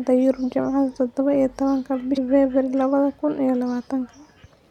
Yurub Jimce todoba iyo tobanka bisha febraayo labada kuun iyo labatanka: Guardiola, Sterling, Solskjaer, Werner, Magalhaes, Morrison